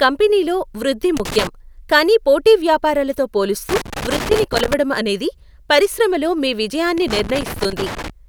కంపెనీలో వృద్ధి ముఖ్యం, కానీ పోటీ వ్యాపారాలతో పోలుస్తూ వృద్ధిని కొలవడం అనేది పరిశ్రమలో మీ విజయాన్ని నిర్ణయిస్తుంది.